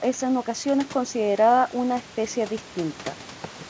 es en ocasiones considerada una especie distinta.